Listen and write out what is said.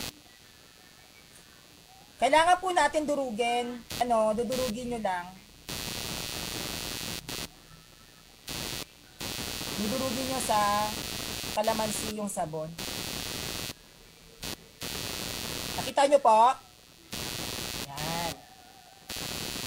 Kailangan po natin durugin. Yan o, dudurugin nyo lang. Dudurugin nyo sa kalamansi yung sabon. Nakita nyo po? Yan.